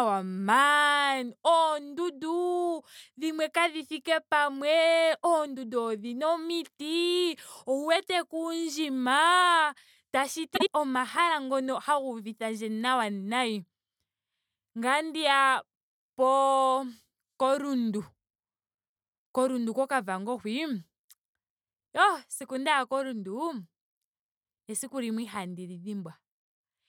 maan. oondundu. dhimwe kadhi thike pamwe. oondundu odhina omiti. owu weteke uundjima. tashiti omahala ngoka haga uvithandje nawa nayi. Ngame otandiya po- ko rundu. ko rundu ko kavango hwii. oh esiku ndaya ko rundu. esiku limwe ihaandi li dhimbwa.